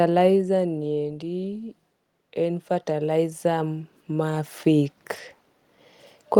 Fertilizer ni endi en fertilizer ma fake.